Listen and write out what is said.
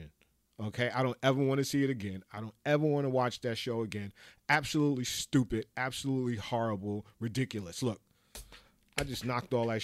Okay, I don't ever want to see it again. I don't ever want to watch that show again. Absolutely stupid, absolutely horrible, ridiculous. Look, I just knocked all that